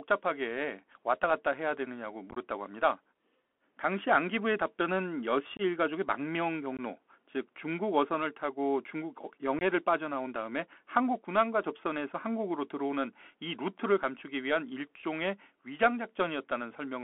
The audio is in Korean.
복잡하게 왔다 갔다 해야 되느냐고 물었다고 합니다. 당시 안기부의 답변은 여씨 일가족의 망명 경로 즉 중국 어선을 타고 중국 영해를 빠져나온 다음에 한국 군함과 접선해서 한국으로 들어오는 이 루트를 감추기 위한 일종의 위장 작전이었다는 설명을